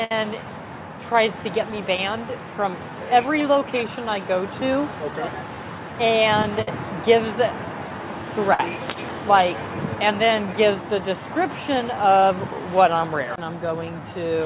then tries to get me banned from every location I go to okay. and gives threats like, and then gives the description of what I'm wearing. I'm going to